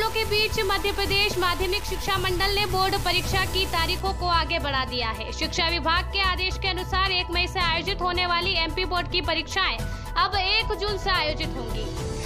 के बीच मध्य प्रदेश माध्यमिक शिक्षा मंडल ने बोर्ड परीक्षा की तारीखों को आगे बढ़ा दिया है शिक्षा विभाग के आदेश के अनुसार एक मई से आयोजित होने वाली एमपी बोर्ड की परीक्षाएं अब एक जून से आयोजित होंगी